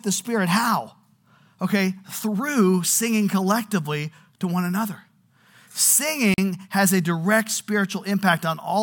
the Spirit. How? Okay, through singing collectively to one another. Singing has a direct spiritual impact on all